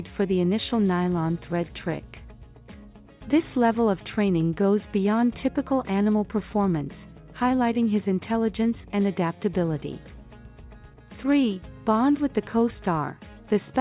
for the initial nylon thread trick. This level of training goes beyond typical animal performance, highlighting his intelligence and adaptability. 3. Bond with the co-star, the